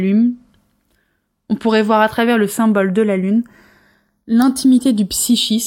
lune, on pourrait voir à travers le symbole de la lune l'intimité du psychisme